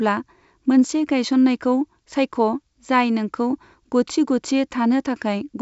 मोनसे गायसननायखौ सायख' जाय नोंखौ गथि गथियै थानो थाखाय